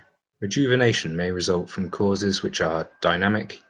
Rejuvenation may result from causes which are dynamic,